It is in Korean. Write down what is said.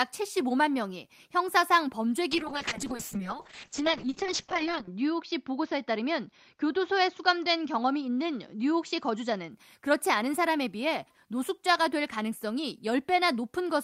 약 75만 명이 형사상 범죄 기록을 가지고 있으며 지난 2018년 뉴욕시 보고서에 따르면 교도소에 수감된 경험이 있는 뉴욕시 거주자는 그렇지 않은 사람에 비해 노숙자가 될 가능성이 10배나 높은